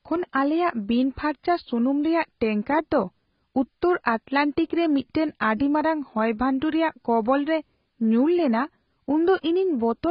ᱡᱚᱠᱷᱚᱱ ᱟᱞᱮᱭᱟᱜ ᱵᱤᱱᱼᱯᱷᱟᱨᱪᱟ ᱥᱩᱱᱩᱢ ᱨᱮᱭᱟᱜ ᱴᱮᱝᱠᱟᱨ ᱫᱚ ᱩᱛᱛᱚᱨ ᱟᱴᱞᱟᱱᱴᱤᱠ ᱨᱮ ᱢᱤᱫᱴᱟᱝ ᱟᱹᱰᱤ ᱢᱟᱨᱟᱝ ᱦᱚᱭᱼᱵᱷᱟᱱᱰᱩ ᱨᱮᱭᱟᱜ ᱠᱚᱵᱚᱞ ᱨᱮ ᱧᱩᱨ ᱞᱮᱱᱟ ᱩᱱᱫᱚ ᱤᱧᱤᱧ ᱵᱚᱛᱚᱨ